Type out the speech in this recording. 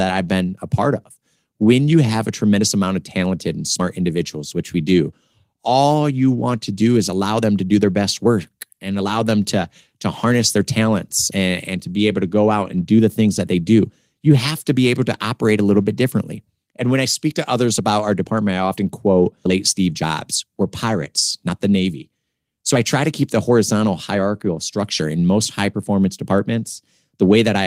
that I've been a part of. When you have a tremendous amount of talented and smart individuals, which we do, all you want to do is allow them to do their best work and allow them to, to harness their talents and, and to be able to go out and do the things that they do. You have to be able to operate a little bit differently. And when I speak to others about our department, I often quote late Steve Jobs we're pirates, not the Navy. So I try to keep the horizontal hierarchical structure in most high performance departments. The way that I